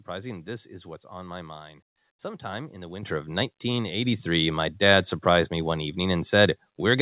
surprising. This is what's on my mind. Sometime in the winter of 1983, my dad surprised me one evening and said, We're going